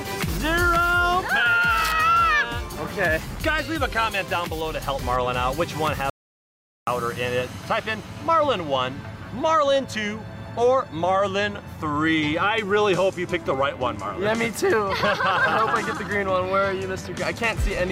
zero ah! Okay. Guys, leave a comment down below to help Marlin out. Which one has powder in it? Type in Marlin 1, Marlin 2, or Marlin 3. I really hope you picked the right one, Marlin. Yeah, me too. I hope I get the green one. Where are you, Mr. Green? I can't see